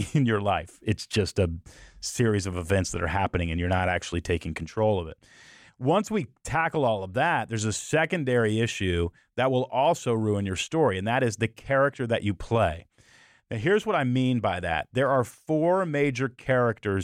in your life. It's just a series of events that are happening and you're not actually taking control of it. Once we tackle all of that, there's a secondary issue that will also ruin your story, and that is the character that you play. Now, here's what I mean by that there are four major characters